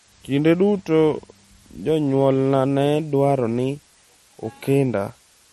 “Kinde duto jonyuolna ne dwaro ni okenda—to